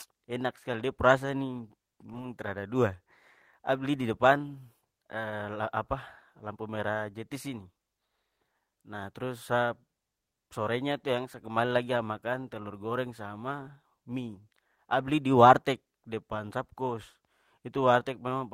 enak skali! De pu rasa nih trada dua. Sa bli di depan apa lampu merah apa jetis sini. Nah trus sa sorenya tu yang sa kembali lagi sa makan telur goreng sama mie. Sa bli di warteg depan sa pu kost. Itu warteg memang